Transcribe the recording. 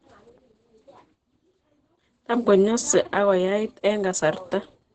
Tam ko nyose ak koyait eng' kasarta